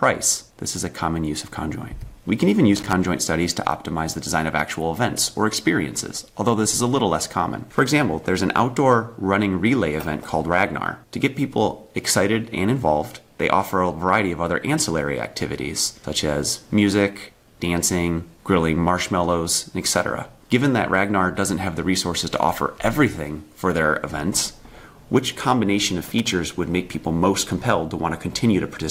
price. This is a common use of conjoint. We can even use conjoint studies to optimize the design of actual events or experiences, although this is a little less common. For example, there's an outdoor running relay event called Ragnar. To get people excited and involved, they offer a variety of other ancillary activities, such as music, dancing, grilling marshmallows, etc. Given that Ragnar doesn't have the resources to offer everything for their events, which combination of features would make people most compelled to want to continue to